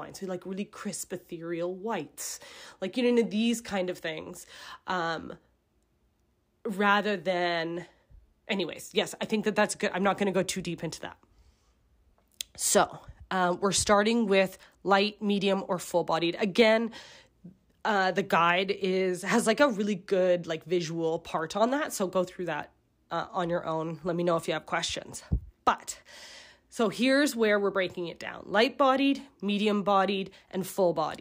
wines. So like really crisp, ethereal whites, like, you know, these kind of things. Um, rather than, anyways, yes, I think that that's good. I'm not going to go too deep into that. So, um, we're starting with light, medium, or full bodied. Again, uh, the guide is has like a really good like visual part on that so go through that uh, on your own. Let me know if you have questions. But so here's where we're breaking it down light bodied, medium bodied, and full bodied.